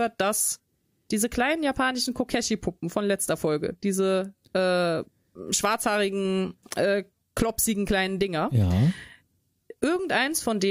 dass diese kleinen japanischen Kokeshi-Puppen von letzter Folge, diese äh, schwarzhaarigen, äh, klopsigen kleinen Dinger, ja. irgendeins von